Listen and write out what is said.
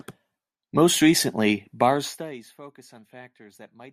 Most recently, Barr's studies focus on factors that might